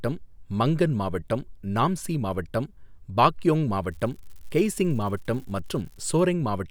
மங்கன் மாவட்டம், நாம்சி மாவட்டம், பாக்யோங் மாவட்டம், கெய்ஸிங் மாவட்டம் மற்றும் ஸோரெங் மாவட்டம்